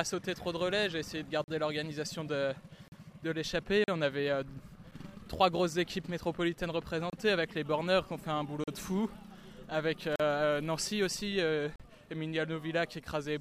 sauté trop de relais, j'ai essayé de garder l'organisation de, de l'échappée. On avait trois grosses équipes métropolitaines représentées, avec les Borneurs qui ont fait un boulot de fou, avec euh, Nancy aussi, euh, Emiliano Villa qui écrasait